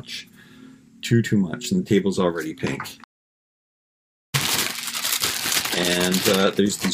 much too, too much, and the table's already pink. And uh, there's these